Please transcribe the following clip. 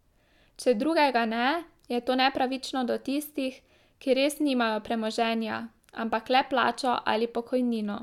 Če drugega ne, je to nepravično do tistih, ki res nimajo premoženja, ampak le plačo ali pokojnino.